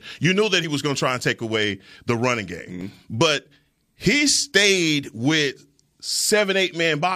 You knew that he was going to try and take away the running game, mm-hmm. but he stayed with seven, eight man